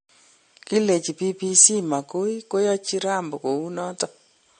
Kilechi BBC mogoi koyochi Rambo kounoton.